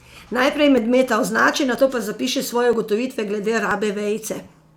Najprej medmeta označi, nato pa zapiši svoje ugotovitve glede rabe vejice.